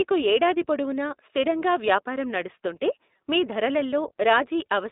మీకు ఏడాది పొడవునా స్థిరంగా వ్యాపారం నడుస్తుంటే, మీ ధరలల్లో రాజీ